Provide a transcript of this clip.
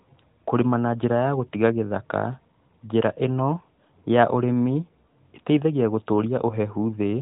kũrima na njĩra ya gũtiga gĩthaka njĩra ĩno ya ũrĩmi ĩteithagia gũtũria ũhehu thĩ